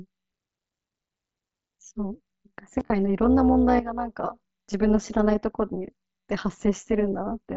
そう。なんか世界のいろんな問題がなんか自分の知らないところにで発生してるんだなってい